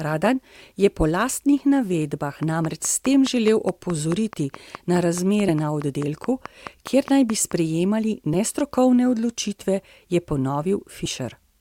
Radan je po lastnih navedbah namreč s tem želel opozoriti na razmere na oddelku, kjer naj bi sprejemali nestrokovne odločitve, je ponovil Fišer.